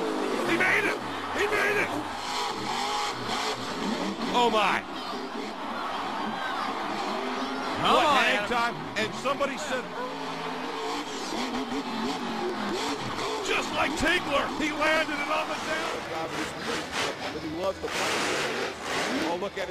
Oh, my. Come what on, hang time. And somebody said... Just like Tigler, he landed it on the down. He loves the Oh, look at